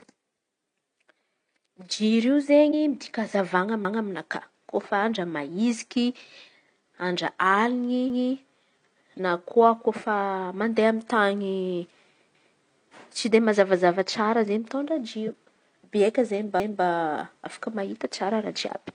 Jiro io izen̈y midika hazavan̈a aminakà kôfa andra maïziky andra alin̈y na koa kôfa mandeha amy tan̈y tsy de mazavazava tsara izen̈y. Mitondra jiro e beka zey mba afaky mahita raha tsara raha jiàby.